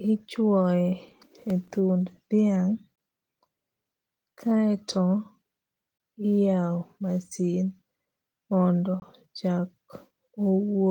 ichwoye e thund dhiamg' kaeto iyaw masin mondo chak owuogi